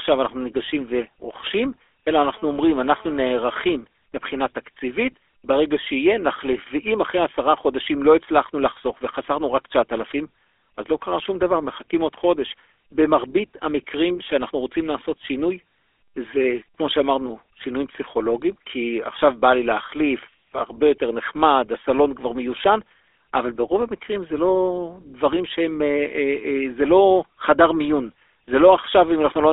עכשיו, אנחנו ניגשים ורוכשים, אלא אנחנו אומרים, אנחנו נערכים מבחינה תקציבית, ברגע שיהיה נחליף, ואם אחרי עשרה חודשים לא הצלחנו לחסוך וחסרנו רק 9,000, אז לא קרה שום דבר, מחכים עוד חודש. במרבית המקרים שאנחנו רוצים לעשות שינוי, זה, כמו שאמרנו, שינויים פסיכולוגיים, כי עכשיו בא לי להחליף, הרבה יותר נחמד, הסלון כבר מיושן, אבל ברוב המקרים זה לא דברים שהם, אה, אה, אה, זה לא חדר מיון. זה לא עכשיו, אם אנחנו לא